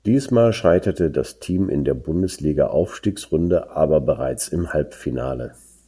Diesmal scheiterte das Team in der Bundesliga-Aufstiegsrunde aber bereits im Halbfinale.